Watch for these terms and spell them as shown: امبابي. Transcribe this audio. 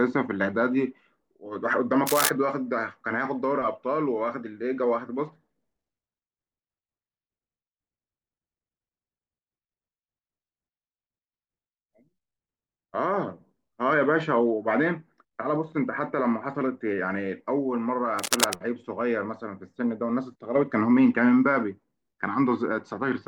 لسه في الاعدادي وواحد- قدامك واحد واخد كان هياخد دوري ابطال وواخد الليجا واخد بص اه اه يا باشا وبعدين تعالى بص انت حتى لما حصلت يعني اول مره طلع لعيب صغير مثلا في السن ده والناس استغربت كان هو مين كان امبابي كان عنده ز- 19